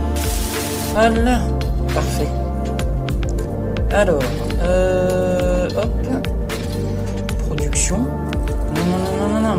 Voilà, parfait. Alors, euh, hop. Production. Non, non, non, non, non,